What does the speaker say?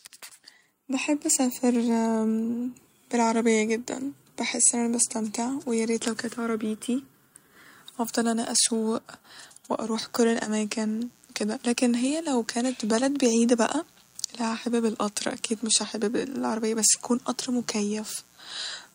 بحب أسافر بالعربية جدا بحس إن أنا بستمتع وياريت لو كات عربيتي وافضل انا اسوق وأروح كل الأماكن كده لكن هي لو كانت بلد بعيدة بقى لا هحب ا بالقطر اكيد مش هحب بالعربية بس يكون قطر مكيف